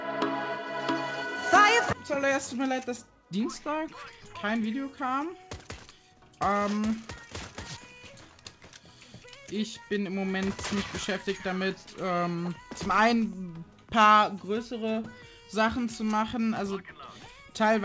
Zuallererst tut mir leid, dass Dienstag kein Video kam. Ähm, ich bin im Moment ziemlich beschäftigt damit, ähm, zum einen ein paar größere Sachen zu machen. Also teilweise